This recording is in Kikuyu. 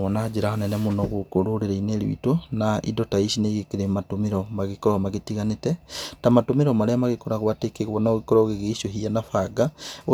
na njĩra nene mũno gũkũ rũrĩrĩ-inĩ rwitũ, na ĩndo ta ici nĩ ĩkĩrĩ matũmĩro magĩkoragwo magĩtiganĩte, ta matũmĩro marĩa magĩkoragwo atĩ kĩgwa no ũkorwo ũgĩgĩicũhia na banga